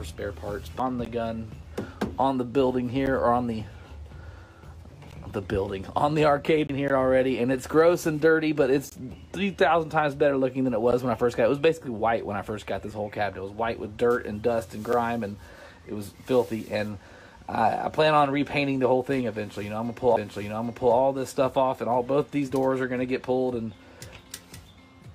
spare parts. But on the gun on the building here or on the the building on the arcade here already, and it's gross and dirty, but it's 3,000 times better looking than it was when I first got it. It was basically white when I first got this whole cabinet. It was white with dirt and dust and grime, and it was filthy. And I, I plan on repainting the whole thing eventually. You know, I'm going to pull all this stuff off, and all both these doors are going to get pulled and